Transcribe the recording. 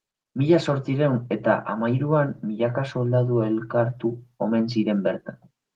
Mila zortziehun eta hamahiruan milaka soldadu elkartu omen ziren bertan.